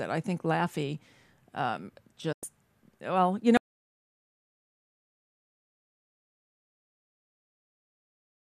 it? I think Laffy um, just, well, you know